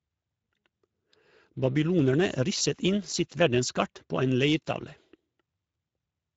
Babylonerne risset inn sitt verdenskart på en leirtavle.